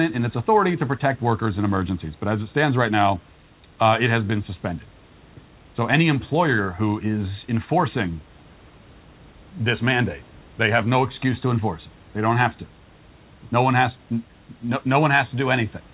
in its authority to protect workers in emergencies, but as it stands right now, uh, it has been suspended. So any employer who is enforcing this mandate they have no excuse to enforce it. They don't have to. No one has no, no one has to do anything.